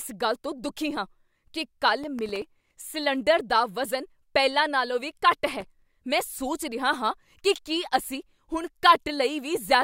ਇਸ ਗੱਲ ਤੋਂ ਦੁਖੀ ਹਾਂ ਕੀ ਕੱਲ੍ਹ ਮਿਲੇ ਸਿਲੰਡਰ ਦਾ ਵਜ਼ਨ ਪਹਿਲਾਂ ਨਾਲੋਂ ਵੀ ਘੱਟ ਹੈ। ਮੈਂ ਸੋਚ ਰਿਹਾ ਹਾਂ ਕੀ ਕੀ ਅਸੀਂ ਹੁਣ ਘੱਟ ਲਈ ਵੀ ਜ਼ਿਆਦਾ